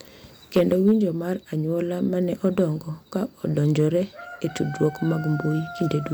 Kendo winjo mar anyuola ma ne odongo ka odonjore e tudruok mag mbui kinde